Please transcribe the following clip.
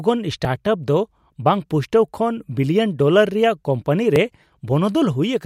ᱞᱚᱜᱚᱱ ᱥᱴᱟᱨᱴᱟᱯ ᱫᱚ ᱵᱟᱝᱯᱩᱥᱴᱟᱹᱣ ᱠᱷᱚᱱ ᱵᱤᱞᱤᱭᱚᱱ ᱰᱚᱞᱟᱨ ᱨᱮᱭᱟᱜ ᱠᱳᱢᱯᱟᱱᱤ ᱨᱮ ᱵᱚᱱᱚᱫᱚᱞ ᱦᱩᱭ